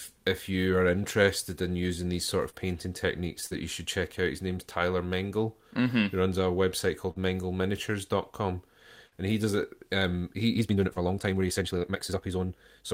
if you are interested in using these sort of painting techniques that you should check out. His name's Tyler Mengel. Mm-hmm. He runs a website called mengelminiatures.com and he does it um he, he's been doing it for a long time where he essentially like mixes up his own sort of